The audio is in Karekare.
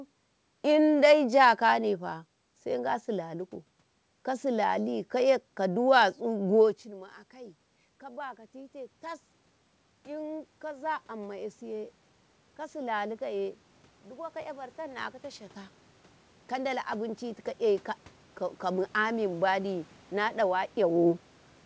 indai jakane fa sai Nga silali kau, ka silali ka ka duwatsu gureul ma a kai kabakatite tas in kaza amman 'yasiye ka silali kaye digo ka 'yabatanni a akata shata, ka Ndalau abincitikau e ka mu'amima badiyo na dawa 'yawo